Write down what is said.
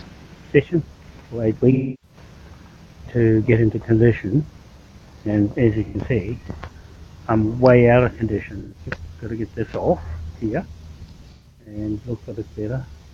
session for eight weeks to get into condition and as you can see I'm way out of condition. Got to get this off here and look for this better,